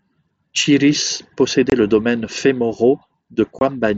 Chiris possédait le domaine Faymoreau de Kwambani